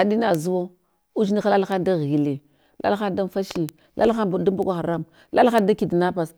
haɗ inazu wo, udzinha lalahan da ghile, lalahan dan fashi, lalahan dan boko haram, lalahan dan kidnappers,